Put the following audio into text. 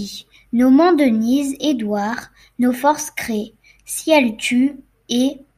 dit, nommant Denise, Edouard : Nos forces créent, si elles tuent ; et,